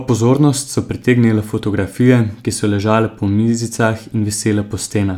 pozornost so pritegnile fotografije, ki so ležale po mizicah in visele po stenah.